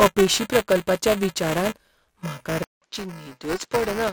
अपेशी प्रकल्पाच्या विचारान म्हाका रातची न्हीदच पडना.